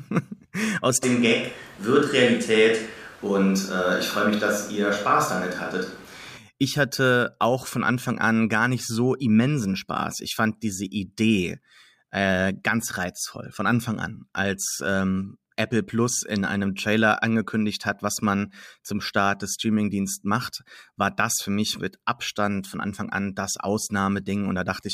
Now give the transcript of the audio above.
Aus dem Gag wird Realität und äh, ich freue mich, dass ihr Spaß damit hattet. Ich hatte auch von Anfang an gar nicht so immensen Spaß. Ich fand diese Idee äh, ganz reizvoll von Anfang an, als ähm, Apple Plus in einem Trailer angekündigt hat, was man zum Start des Streamingdienst macht, war das für mich mit Abstand von Anfang an das Ausnahmeding. Und da dachte